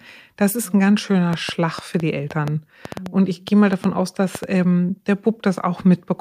Das ist ein ganz schöner Schlag für die Eltern. Mhm. Und ich gehe mal davon aus, dass ähm, der Bub das auch mitbekommen